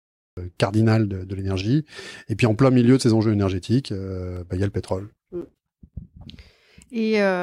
cardinal de, l'énergie. Et puis en plein milieu de ces enjeux énergétiques, bah, il y a le pétrole. Mm. Et